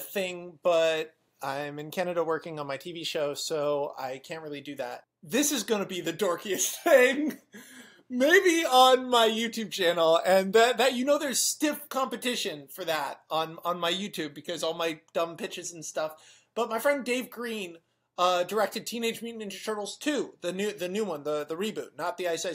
thing, but I'm in Canada working on my TV show, so I can't really do that. This is gonna be the dorkiest thing. Maybe on my YouTube channel, and that, that you know there's stiff competition for that on, on my YouTube because all my dumb pitches and stuff. But my friend Dave Green uh, directed Teenage Mutant Ninja Turtles 2, the new the new one, the the reboot, not the Ice Ice